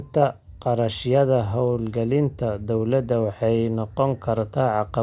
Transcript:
kharashyada hawlgelinta dawladda waxay noqon kartaa caqabad.